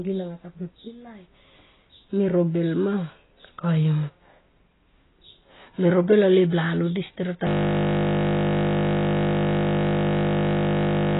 leoungil anga kapil pi lai me robel ma koyu. Me ro bel ale blalo di steret